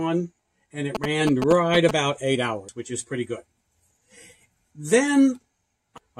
on, and it ran right about eight hours, which is pretty good. Then